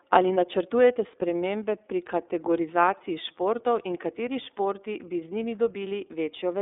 Ali načrtujete spremembe pri kategorizaciji športov in kateri športi bi z njimi dobili večjo